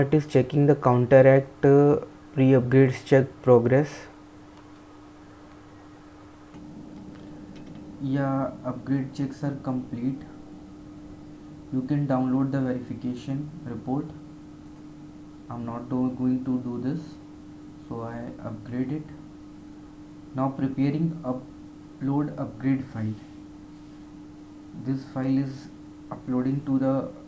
it is checking the counteract uh, pre-upgrades check progress yeah upgrade checks are complete you can download the verification report I'm not going to do this so I upgrade it now preparing upload upgrade file this file is uploading to the